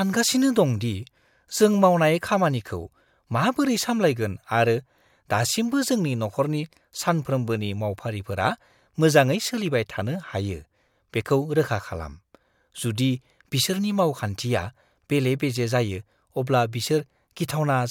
सानगासिनो दं दि जों मावनाय खामानिखौ माबोरै सामलायगोन आरो दासिमबो जोंनि नखरनि सानफ्रोमबोनि मावफारिफोरा मोजाङै सोलिबाय थानो हायो बेखौ रोखा खालाम। जुदि बिसोरनि मावखान्थिया बेले-बेजे जायो अब्ला बिसोर गिथावना